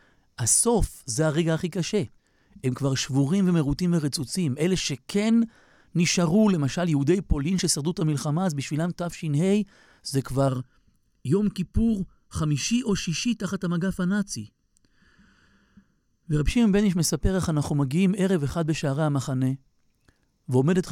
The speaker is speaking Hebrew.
הסוף זה הרגע הכי קשה. הם כבר שבורים ומרוטים ורצוצים. אלה שכן נשארו, למשל יהודי פולין ששרדו את המלחמה, אז בשבילם תש"ה זה כבר יום כיפור חמישי או שישי תחת המגף הנאצי. ורב שמעון בניש מספר איך אנחנו מגיעים ערב אחד בשערי המחנה, ועומדת